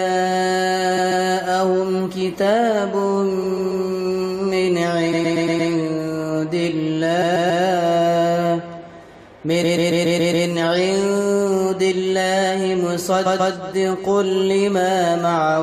جاءهم كتاب من عند الله من عند الله مصدق لما